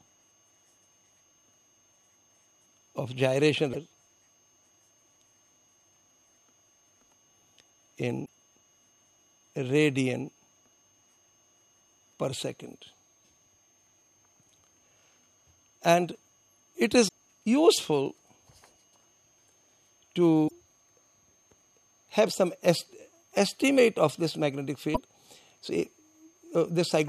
of gyration in radian per second. And it is useful to have some est estimate of this magnetic field. So, uh, the cyclotron